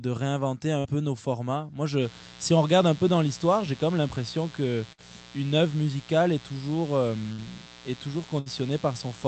réinventer un peu nos formats. Moi, je, si on regarde un peu dans l'histoire, j'ai comme l'impression que une œuvre musicale est toujours, euh, est toujours conditionnée par son format.